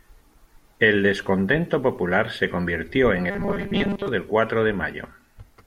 El descontento popular se convirtió en el Movimiento del Cuatro de Mayo.